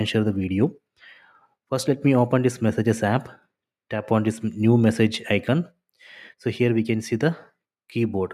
and share the video. First let me open this messages app, tap on this new message icon. So here we can see the keyboard.